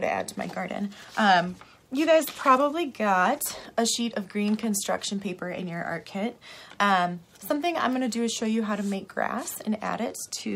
to add to my garden. Um, you guys probably got a sheet of green construction paper in your art kit. Um, something I'm gonna do is show you how to make grass and add it to